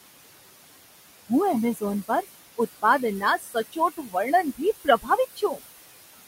હું એમેઝોન પર ઉત્પાદનના સચોટ વર્ણનથી પ્રભાવિત છું.